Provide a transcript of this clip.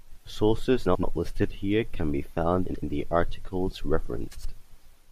Sources not listed here can be found in the articles referenced.